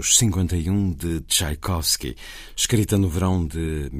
51 de Tchaikovsky, escrita no verão de